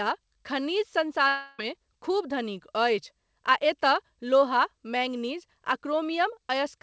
खनिज संसाधनमे खूब धनिक अछि आ एतय लोहा, मैङ्गनीज आ क्रोमियम अयस्कक